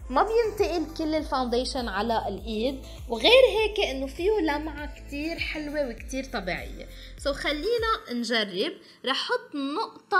ما بينتقل كل الفاونديشن على الايد وغير هيك انه فيه لمعه كتير حلوه وكتير طبيعيه سو so خلينا نجرب رح احط نقطه